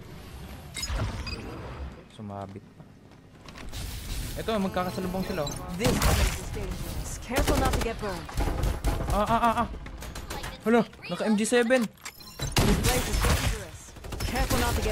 Sumabit pa. Ito, magkakasalubong sila. Oh. This is dangerous. Careful not to get burned. Ah, ah, ah, ah. Hala, naka MG7. Careful not to get